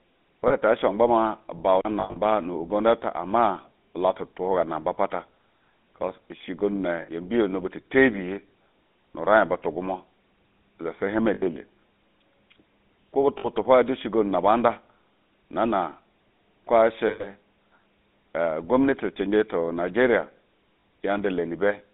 Hwe ti yaa she ma gba maa bauta namba apata kos, i she ugandu na yo mbiyono butu te biye nu uraij butu gwumwa izasa hieme elele. Kwo butu butu hwaye du she ugondu baa nda naa na kwo yaa shɛ ɛ gwomineti cɛnjɛ tu nayejeriya ya nda ulenibɛ